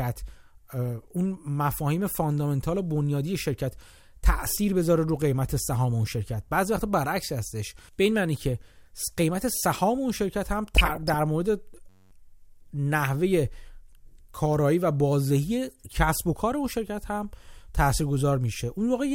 اون مفاهیم فاندامنتال و بنیادی شرکت تاثیر بذاره رو قیمت سهام اون شرکت بعضی وقتا برعکس هستش به این معنی که قیمت سهام اون شرکت هم در مورد نحوه کارایی و بازدهی کسب و کار اون شرکت هم گذار میشه اون واقع